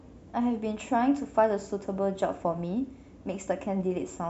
I've been trying to find the suitable job for me makes the candidate sound